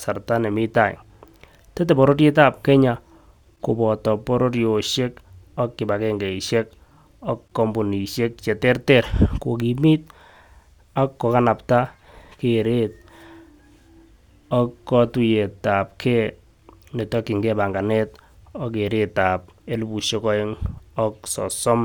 kasarta nemii tai. Tete bororietab Kenya koboto bororoshek ak kipakengeishek ak kompunishek cheterter kokimit ak kokanapta keret ak kotuyetab gee netokingee panganet ak keretab elibushek oeng ak sisom